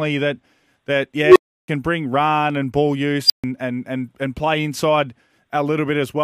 that that yeah, can bring run and ball use and and and and play inside a little bit as